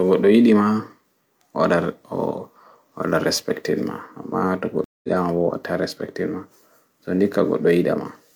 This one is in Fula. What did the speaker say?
goɗɗo yiɗima o waɗan respecting amma to goɗɗo yiɗama ɓo o watta respecting ma so nɗikka goɗɗo